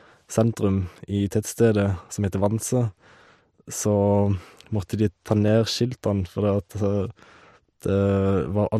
sentrum i tettstedet, som heter Vanse, så måtte de tar ned skiltene, fordi at t det var